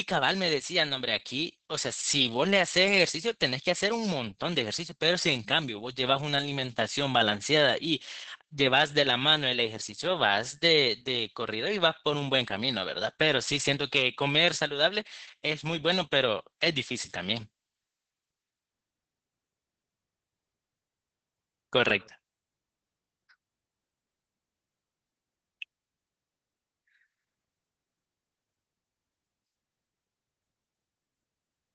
cabal me decía, no, hombre, aquí, o sea, si vos le haces ejercicio, tenés que hacer un montón de ejercicio, pero si en cambio vos llevas una alimentación balanceada llevas de la mano el ejercicio, vas de, de corrido y vas por un buen camino, ¿verdad? Pero sí siento que comer saludable es muy bueno, pero es difícil también. Correcto.